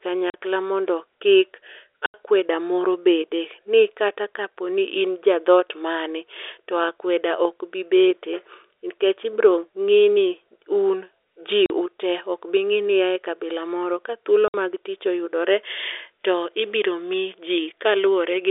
kanyakla mondo kik akweda moro bede. Ni kata ka po ni im ja dhoot mane to akweda ok bi bete. Nikech irito ng'i ni uj ji ute, ok bi ngi ni ia e kabila moro. Ka thuolo mag tich oyudore to ibiro mi ji kaluwore gi